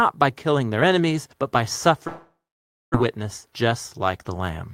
by killing their enemies, but by suffering witness just like the Lamb.